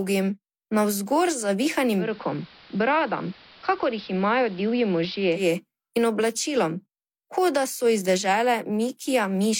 dolgim, navzgor zavihanim brkom, bradam, kakor jih imajo divji možje, in oblačilom, kot da so iz dežele Mikija Miške.